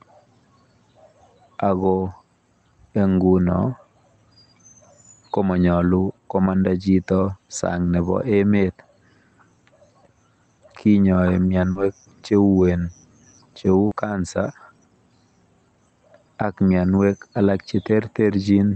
ako eng nguno komonyolu komanda chito kwo sang nebo emet Kinyoe mianwek cheuen cheu Cancer ak mianwek alak cheterterchin